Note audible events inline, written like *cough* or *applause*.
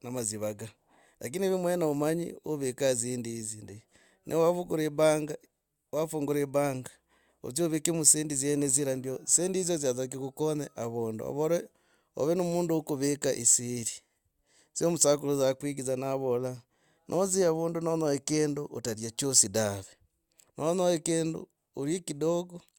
ama dzivanga. Lakini mwene wumayi wovika dzindi hizi. Nowakuvura *hesitation* bank, wafungura *hesitation* bank odzie ovikemo dzisendi dziene dzira ndio dzisendi dziedza dzikukonye avundu. Ovore. ove mundu wo kuvika *hesitation* siri dzyo musakuru akwigidza navora nodzia avundu nonyoha ekindu otario chosi dave. Nonyoya ekindu olie kidogo.